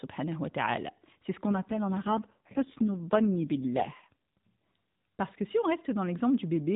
subhanahu wa ta'ala. C'est ce qu'on appelle en arabe husnu Parce que si on reste dans l'exemple du bébé,